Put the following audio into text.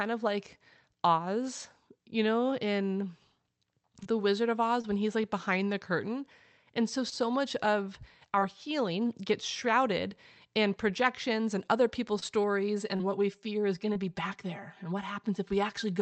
of like Oz, you know, in The Wizard of Oz when he's like behind the curtain. And so, so much of our healing gets shrouded in projections and other people's stories and what we fear is going to be back there. And what happens if we actually go to